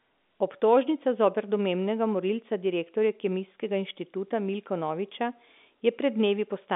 Obtožnica zoper domnevnega morilca direktorja Kemijskega inštituta, Milka Noviča je pred dnevi postala